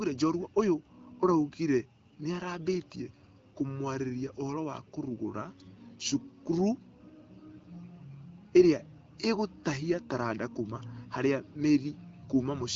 njorua ũyũ ũragũire nĩarambĩtie kũmũarĩria ũhoro wa kũrugũra .....thukuru ĩrĩa ĩgũtahia taranda kuuma harĩa mĩrii kuuma mũciĩ